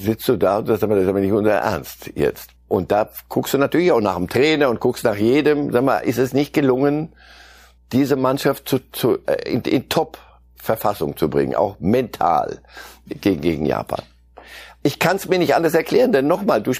sitzt du da und sagst, das ist aber nicht unser Ernst jetzt. Und da guckst du natürlich auch nach dem Trainer und guckst nach jedem. Sag mal, ist es nicht gelungen, diese Mannschaft zu, zu, äh, in, in Top-Verfassung zu bringen, auch mental gegen, gegen Japan. Ich kann es mir nicht anders erklären, denn nochmal, du